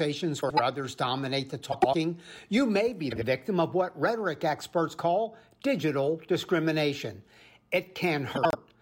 where others dominate the talking? You may be the victim of what rhetoric experts call digital discrimination. It can hurt.